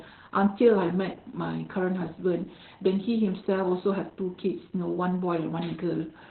until I met my current husband then he himself also have two kids you know one boy and one girl